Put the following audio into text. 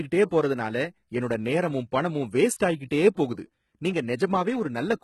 அடிச்சிட்டே போறதுனால என்னோட நேரமும் பணமும் வேஸ்ட் ஆயிக்கிட்டே போகுது, நீங்க நெஜமாவே ஒரு நல்ல